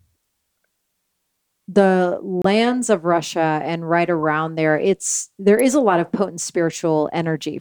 the lands of Russia and right around there, it's there is a lot of potent spiritual energy